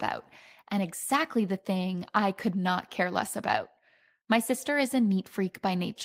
about, and exactly the thing I could not care less about. My sister is a neat freak by nature.